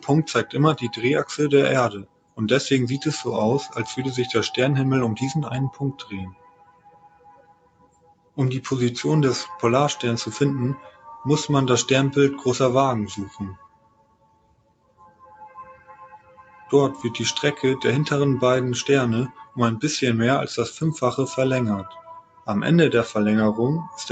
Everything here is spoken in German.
Punkt zeigt immer die Drehachse der Erde und deswegen sieht es so aus, als würde sich der Sternenhimmel um diesen einen Punkt drehen. Um die Position des Polarsterns zu finden, muss man das Sternbild Großer Wagen suchen. Dort wird die Strecke der hinteren beiden Sterne um ein bisschen mehr als das Fünffache verlängert. Am Ende der Verlängerung ist